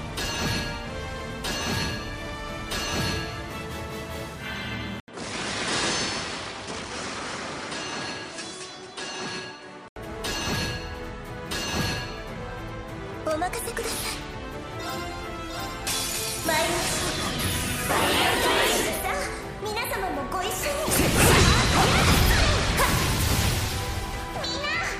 お任せください参りましょうバイオリイさあ皆様もご一緒にみんな